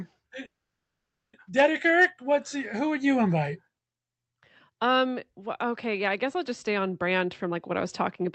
Dedeker, what's who would you invite? Um. Okay. Yeah. I guess I'll just stay on brand from like what I was talking